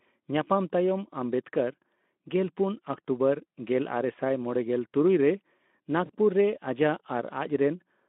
ᱧᱟᱯᱟᱢ ᱛᱟᱭᱚᱢ, ᱟᱢᱵᱮᱫᱽᱠᱚᱨ ᱜᱮᱞᱯᱩᱱ ᱚᱠᱴᱚᱵᱚᱨ ᱜᱮᱞᱟᱨᱮᱥᱟᱭ ᱢᱚᱲᱮᱜᱮᱞ ᱛᱩᱨᱩᱭ ᱨᱮ ᱱᱟᱜᱽᱯᱩᱨ ᱨᱮ ᱟᱡᱟᱜ ᱟᱨ ᱟᱡᱨᱮᱱ